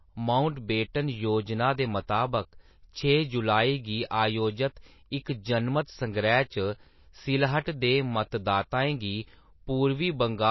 Mountbatten योजना दे मताबक, छे जुलाई गी आयोजित इक जनमत संगैह्‌‌ च सिलहट दे मतदाताएं गी पूरबी बंगाल